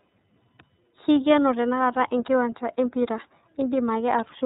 keikeno tenakata enkiwanja e mpira, idim ake atushukunye